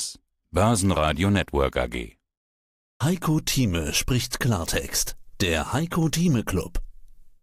Börsenradio Network AG. Heiko Thieme spricht Klartext. Der Heiko Thieme Club.